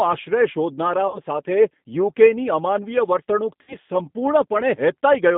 આશ્રય શોધનારાઓ સાથે યુ.કે.ની અમાનવીય વર્તણૂકથી સંપૂર્ણપણે હેબતાઈ ગયો